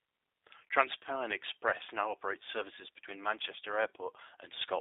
TransPennine Express now operates services between Manchester Airport and